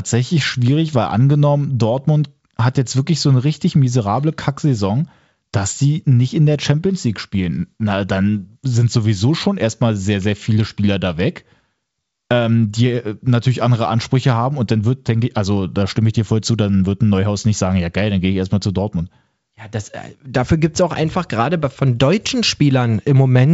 tatsächlich schwierig, weil angenommen, Dortmund hat jetzt wirklich so eine richtig miserable Kacksaison, dass sie nicht in der Champions League spielen. Na, dann sind sowieso schon erstmal sehr, sehr viele Spieler da weg ähm, die äh, natürlich andere Ansprüche haben und dann wird, denke ich, also da stimme ich dir voll zu, dann wird ein Neuhaus nicht sagen, ja geil, dann gehe ich erstmal zu Dortmund. Ja, das, äh, dafür gibt es auch einfach gerade von deutschen Spielern im Moment